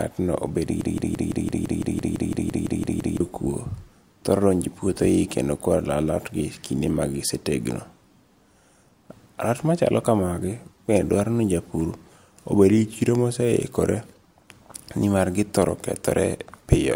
nga'tno obed gi jokuo thoro donjoe puothegi kendo kwalo lotgi kinde magisetegno. Alot machalo kamagi bende dwaro ni japur obed gi chiro ma oseikore, nimar githoro kethore piyo